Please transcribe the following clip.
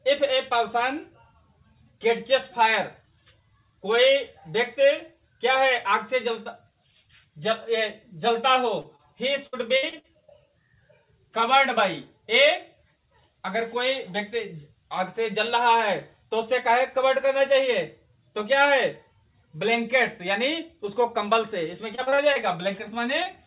if a person catches fire कोई व्यक्ति क्या है आग से जलता जल, ए, जलता हो he should be covered by a अगर कोई व्यक्ति आग से जल रहा है तो उससे काहे कवर्ड करना चाहिए तो क्या है ब्लैंकेट्स यानी उसको कंबल से इसमें क्या भरा जाएगा ब्लैंकेट माने